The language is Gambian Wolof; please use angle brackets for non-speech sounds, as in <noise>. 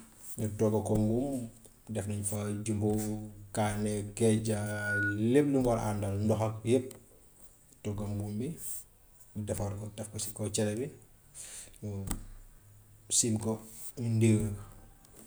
ñu togg ko mbuum, def nañu fa jumbo, kaane, gejja, lépp lu mu war a àndal ndox ak yëpp, togg mbuum bi <noise> defar ko def ko si kaw cere bi <noise> siim ko ndewó.